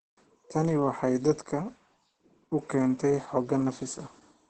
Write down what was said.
Tani waxay dadka u keentay xoogaa nafis ah.